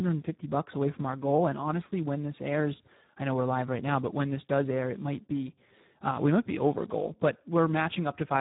150 bucks away from our goal. And honestly, when this airs, I know we're live right now, but when this does air, it might be. Uh, we might be over goal, but we're matching up to